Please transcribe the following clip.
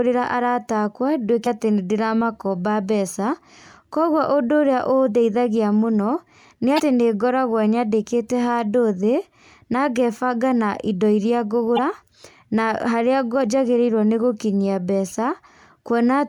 arata akwa, nduĩke atĩ nĩndĩramakomba mbeca, koguo ũndũ ũrĩa ũndeithagia mũno, nĩatĩ nĩngoragwo nyandĩkĩte handũ thĩ, na ngebanga na indo iria ngũgũra, na harĩa njagĩrĩirwo nĩ gũkinyia mbeca, kuona